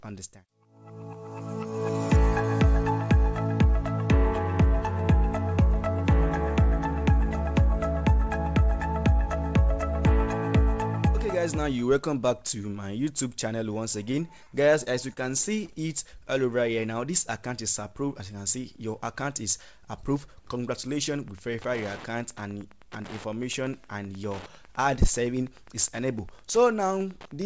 understand guys now you welcome back to my youtube channel once again guys as you can see it all over here now this account is approved as you can see your account is approved congratulations we verify your account and and information and your ad saving is enabled so now this